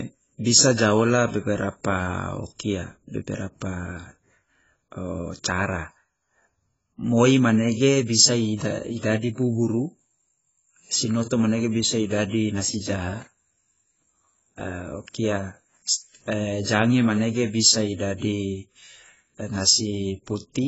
bisa ja ola beberapa o kia beberapa cara, moi manege bisa i da- dadi buburu, sinoto manege bisa i dadi nasi jaha, o kia jange manege bisa i dadi nasi putih